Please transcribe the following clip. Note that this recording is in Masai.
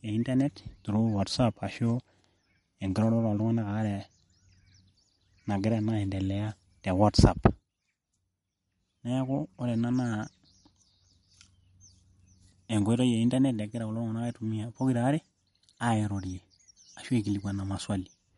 e internet through whatsapp ashu enkiroroto oltung'anak aare nagira naa aendelea te whatsapp neeku ore ena naa enkoitoi e internet egira aitumia pokirare airorie ashu aikilikuana maswali.